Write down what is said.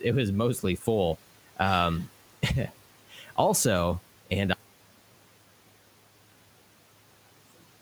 it was mostly full. Um, also, and I will uh, tell myself here, uh, I was so